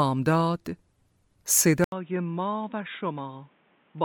بامداد صدای ما و شما